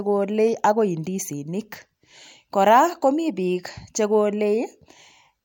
chekolei akoi ndisinik kora komi piik chekolei